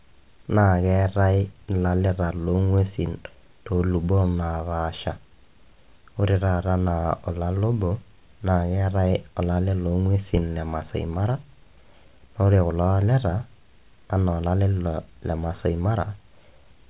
naa keetai ilaleta loong'uesin tolosho le kenya toolubot naapasha ore taata enaa olale obo naa keetai olale le maaashai mara ore kulo aleta enaa olale le maasai mara